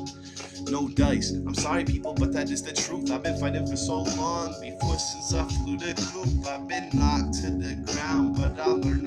No dice. I'm sorry, people, but that is the truth. I've been fighting for so long, before since I flew the coop. I've been knocked to the ground, but I learned